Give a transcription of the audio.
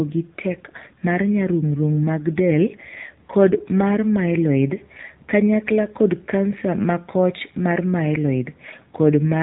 tek mar nyarung'rung' mag del kod mar 'myeloid', kanyakla kod kansa ma koch mar 'myeloid', kod mar